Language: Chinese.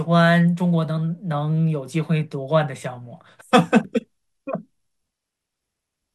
欢中国能能有机会夺冠的项目。